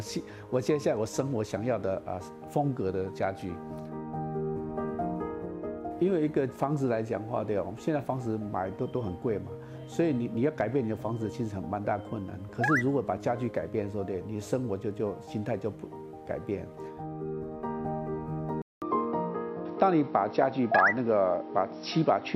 现我接下来我生活想要的啊风格的家具。因为一个房子来讲话对，我们现在房子买都都很贵嘛。所以你你要改变你的房子，其实很蛮大困难。可是如果把家具改变的时候，对，你生活就就心态就不改变。当你把家具把那个把漆把去